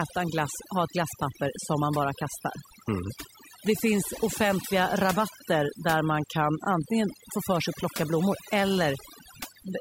äta en glass, ha ett glasspapper som man bara kastar. Mm. Det finns offentliga rabatter där man kan antingen få för sig att plocka blommor eller